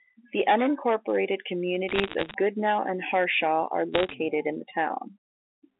The unincorporated communities of Goodnow and Harshaw are located in the town.